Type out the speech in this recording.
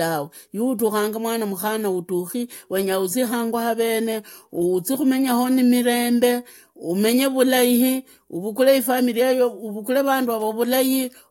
tawe, yadukanga mwana mukhana udukii wenya uzii hango hareene, uzi kumenya hoo nimirembe, umenye vulahi, uvukulee ifamili yeyoo uvukule vandu yavo vulai,